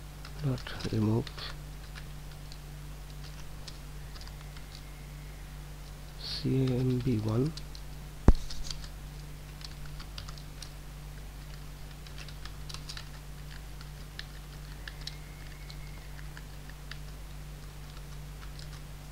dot remove CMB1